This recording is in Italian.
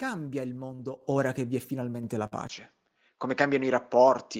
cambia il mondo ora che vi è finalmente la pace? Come cambiano i rapporti?